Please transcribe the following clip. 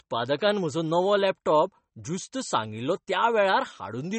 उत्पादकान म्हजो नवो लॅपटॉप ज्युस्त सांगिल्लो त्या वेळार हाडून